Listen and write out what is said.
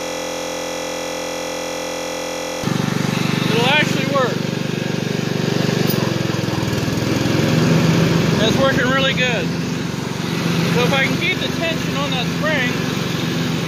working really good. So if I can keep the tension on that spring,